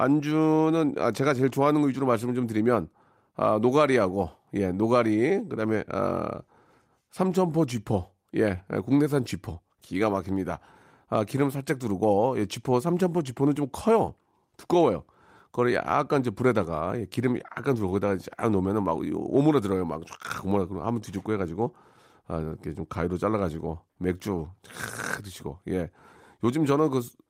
안주는, 아, 제가 제일 좋아하는 거 위주로 말씀을 좀 드리면, 아, 노가리하고, 예, 노가리, 그 다음에, 아, 삼천포 쥐포, 예, 예, 국내산 쥐포. 기가 막힙니다. 아, 기름 살짝 두르고 예, 지퍼 3,000번 지퍼는 좀 커요. 두꺼워요. 그걸 약간 이제 불에다가 예, 기름 약간 두르고 거기다가 쫙 놓으면은 막 오므라 들어요. 막 쫙 오므라 들어. 한번 뒤집고 해가지고 아, 이렇게 좀 가위로 잘라가지고 맥주 쫙 드시고 예. 요즘 저는 그